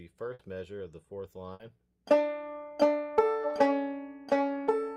first measure of the fourth line.